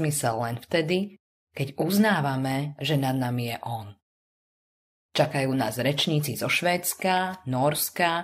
zmysel len vtedy, keď uznávame, že nad nami je On. Čakajú nás rečníci zo Švédska, Norska,